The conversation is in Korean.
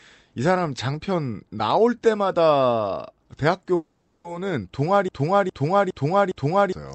이 사람 장편 나올 때마다 대학교는 동아리든 얘기했었어요.